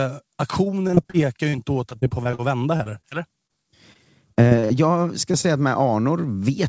aktionerna pekar ju inte åt att det är på väg att vända heller. Eller? Eh, jag ska säga att med Arnor vet